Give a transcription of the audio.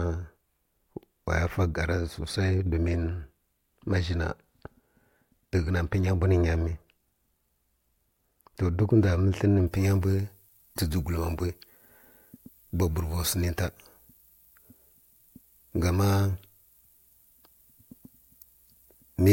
waya fa gar zhi susai domin ma zhi na tə ghə na pənyi mbw ni nya mi to dul ndw məl həl ni pənya mbw tə dʒighl ma mbw bọbur va wsi nta gama mə